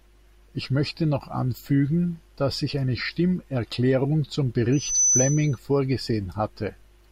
Ich möchte noch anfügen, dass ich eine Stimmerklärung zum Bericht Flemming vorgesehen hatte.